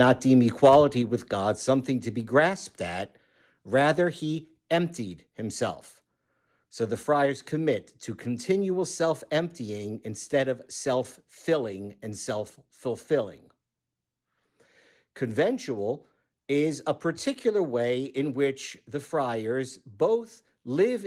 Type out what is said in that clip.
not deem equality with God something to be grasped at. Rather, he emptied himself. So the friars commit to continual self emptying instead of self filling and self fulfilling. Conventual is a particular way in which the friars both live